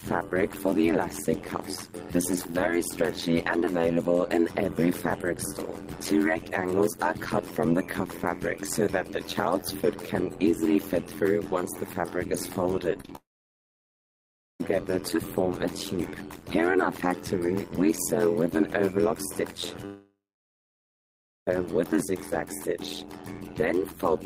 fabric for the elastic cuffs. This is very stretchy and available in every fabric store. Two rectangles are cut from the cuff fabric so that the child's foot can easily fit through once the fabric is folded. together to form a tube. Here in our factory, we sew with an overlock stitch. home with a zigzag stitch. Then fold